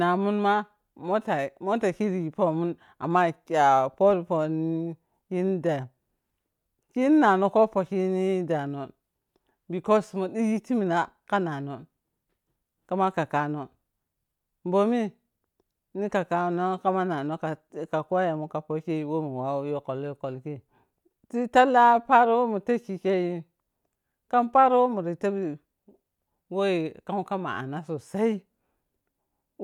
Namunma motto motto kirigi pomon amma a poroponi kini ɗa kini nano kopo pini kini danon because mudigi ti mina ka nano kama kakkano, bomi ni kakkano kama nano ka koye mun ka pokei whe muwawo yokkol-yokko kei. ti talla paro whe mutakki kei kam paro whe mura tebi kamka ma’ana sosai.